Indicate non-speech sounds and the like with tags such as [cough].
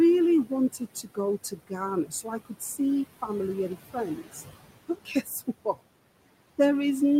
really wanted to go to Ghana so I could see family and friends. But [laughs] guess what? There is